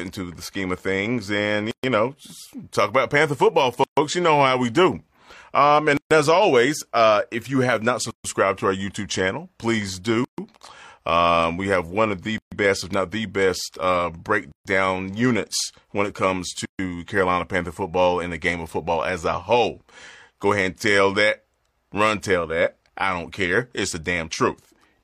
into the scheme of things. And you know, talk about Panther football, folks. You know how we do. Um, and as always, uh, if you have not subscribed to our YouTube channel, please do. Um, we have one of the best, if not the best, uh, breakdown units when it comes to Carolina Panther football and the game of football as a whole. Go ahead and tell that, run tell that. I don't care. It's the damn truth.